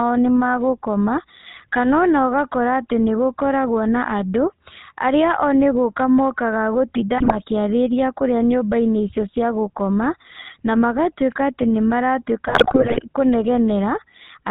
mao nĩmagũkoma, kana ona ũgakora atĩ nĩgũkoragwo na andũ, arĩa o nĩgũka mokaga gũtinda makĩarĩria kũrĩa nyumbainĩ icio cia gũkoma, namagatuĩka atĩ nĩmaratuĩka a kũ kũnegenera,